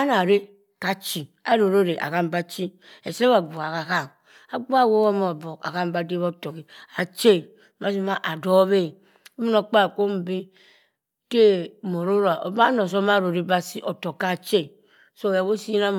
anare achi. Aroron ahamba chi except agbuha hahamm. Agbuha awobho mobok aham bah adeb afok e achi e, ma si ma adob e ibinokapabi kwo ben bi teh moronga bii ana osom assi, ofok kha achi e. So khe wosii yam